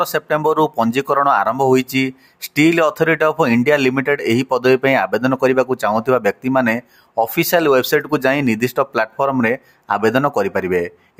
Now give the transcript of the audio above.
ସେପ୍ଟେମ୍ବରରୁ ପଞ୍ଜୀକରଣ ଆରମ୍ଭ ହୋଇଛି steel authority of India limited ଏହି ପଦବୀ ପାଇଁ ଆବେଦନ କରିବାକୁ ଚାହୁଁଥିବା ବ୍ୟକ୍ତିମାନେ ଅଫିସିଆଲ୍ ୱେବସାଇଟ୍କୁ ଯାଇ ନିର୍ଦ୍ଦିଷ୍ଟ ପ୍ଲାଟଫର୍ମରେ ଆବେଦନ କରିପାରିବେ